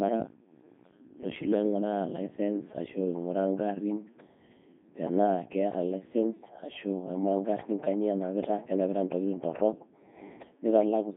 iloshi loing'uraa license ashu ing''uraa ingarrin tenaa keeta license ashu amaa ngarrin kanyio enapita kenapita ntokitin torrok nitalaku